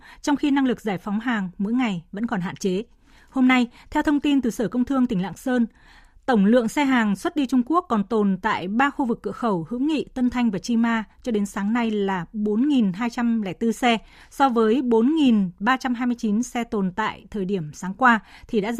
trong khi năng lực giải phóng hàng mỗi ngày vẫn còn hạn chế. Hôm nay, theo thông tin từ Sở Công Thương tỉnh Lạng Sơn, Tổng lượng xe hàng xuất đi Trung Quốc còn tồn tại 3 khu vực cửa khẩu Hữu Nghị, Tân Thanh và Chi Ma cho đến sáng nay là 4.204 xe, so với 4.329 xe tồn tại thời điểm sáng qua thì đã